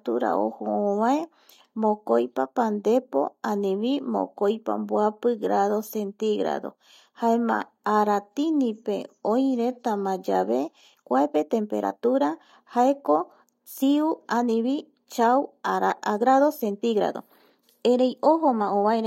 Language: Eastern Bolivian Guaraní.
ojo ovae mokoipa pandepo anivi mokoi pa mboapi grado centigrado jaema aratinipema oiretamayave kuape temperatura jaeko siu anivi sau grado cenrtigrado erei ojoma ovaereta